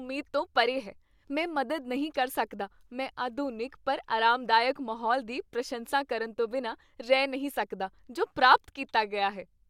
ਉਮੀਦ ਤੋਂ ਪਰੇ ਹੈ, ਮੈਂ ਮਦਦ ਨਹੀਂ ਕਰ ਸਕਦਾ ਮੈਂ ਆਧੁਨਿਕ ਪਰ ਆਰਾਮਦਾਇਕ ਮਾਹੌਲ ਦੀ ਪ੍ਰਸ਼ੰਸਾ ਕਰਨ ਤੋਂ ਬਿਨਾਂ ਰਹਿ ਨਹੀਂ ਸਕਦਾ ਜੋ ਪ੍ਰਾਪਤ ਕੀਤਾ ਗਿਆ ਹੈ।